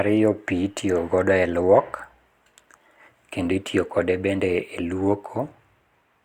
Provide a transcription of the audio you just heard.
ariyo pi itiyo godo e lwok. Kendo itiyo kode e lwoko.